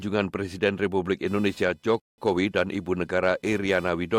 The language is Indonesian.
kunjungan Presiden Republik Indonesia Jokowi dan Ibu Negara Iriana Widodo